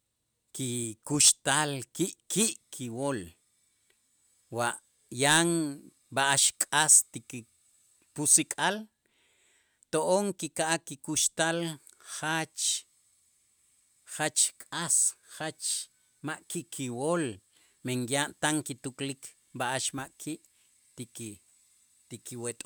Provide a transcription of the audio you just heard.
kikuxtal ki'ki' kiwool wa yan b'a'ax k'as ti kipusik'al to'on kika'aj kikuxtal jach jach k'as jach ma' ki'ki' wool, men yan tan kutuklik b'a'ax ma' ki' ti ki ti kiwet'okoo'.